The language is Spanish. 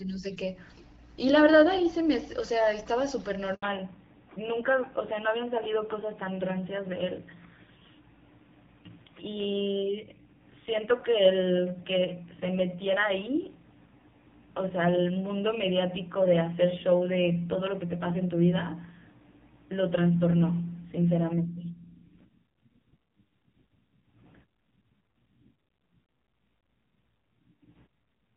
no sé qué. Y la verdad ahí se me, o sea, estaba súper normal. Nunca, o sea, no habían salido cosas tan rancias de él. Y siento que el que se metiera ahí o sea, el mundo mediático de hacer show de todo lo que te pasa en tu vida, lo trastornó, sinceramente.